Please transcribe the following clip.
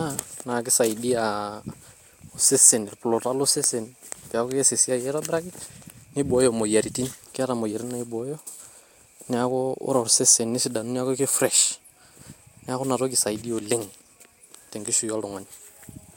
naa keisaidia oosesen, irpuluta lo sesen peaku keas esiai aitobiraki neibooyo imoyiaritin keeta imoyiaritin naibooyo niaku ore osesen nesidanu niaku ki fresh. Niaku ina toki isaidia oleng te nkishui oltung`ani.